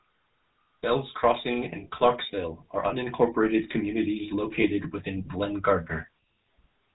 Bells Crossing and Clarksville are unincorporated communities located within Glen Gardner.